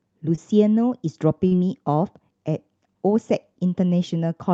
Luciano is dropping me off at OSAC International